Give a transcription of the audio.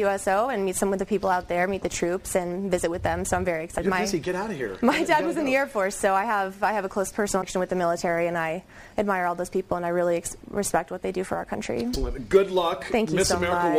USO and meet some of the people out there, meet the troops, and visit with them. So I'm very excited. You're my, busy. Get out of here. My dad was in go. the Air Force, so I have I have a close personal connection with the military, and I admire all those people, and I really respect what they do for our country. Excellent. Good luck. Thank you Miss so America much. will